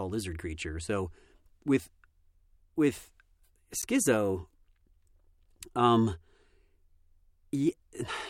lizard creature. So with with Skizzo, um,